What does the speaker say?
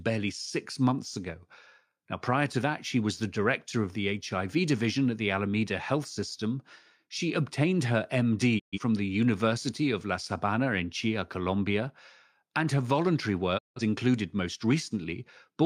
barely six months ago. Now, prior to that, she was the director of the HIV division at the Alameda Health System. She obtained her MD from the University of La Sabana in Chia, Colombia, and her voluntary work included most recently